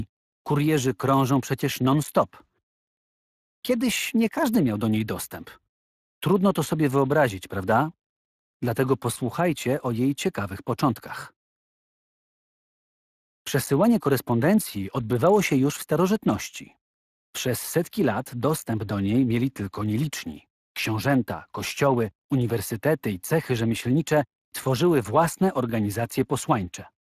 Kurierzy krążą przecież non-stop. Kiedyś nie każdy miał do niej dostęp. Trudno to sobie wyobrazić, prawda? Dlatego posłuchajcie o jej ciekawych początkach. Przesyłanie korespondencji odbywało się już w starożytności. Przez setki lat dostęp do niej mieli tylko nieliczni. Książęta, kościoły, uniwersytety i cechy rzemieślnicze tworzyły własne organizacje posłańcze.